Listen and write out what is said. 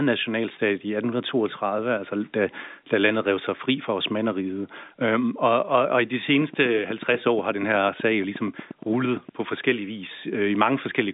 nationalstat i 1832, altså da, da landet rev sig fri fra osmanderiet. Øhm, og, og, og i de seneste 50 år har den her sag jo ligesom rullet på forskellige vis, øh, i mange forskellige